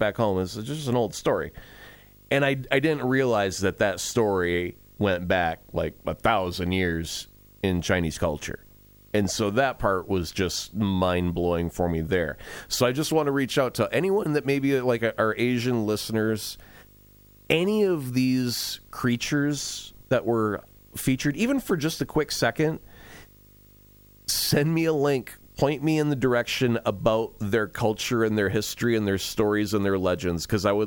back home. It's just an old story." And I, I didn't realize that that story went back like a thousand years in Chinese culture. And so that part was just mind blowing for me there. So I just want to reach out to anyone that maybe like our Asian listeners, any of these creatures that were featured, even for just a quick second, send me a link point me in the direction about their culture and their history and their stories and their legends because I would